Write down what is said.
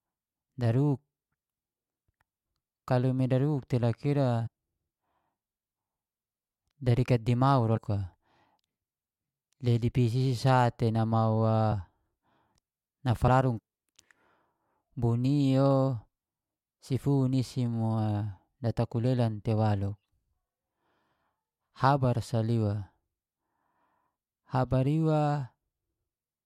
daruk kalau me daruk tei loka ira darikat dimau a loka. Le id pis i isi sate namau nafalaru bo ni o sifun isi mo datakulelan tei waluk, habar sa liwa, habar iwa